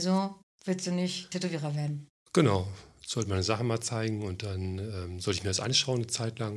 so, willst du nicht Tätowierer werden? Genau, ich sollte meine Sachen mal zeigen und dann ähm, sollte ich mir das anschauen eine Zeit lang.